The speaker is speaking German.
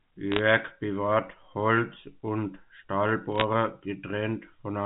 Jörg bewahrt Holz- und Stahlbohrer getrennt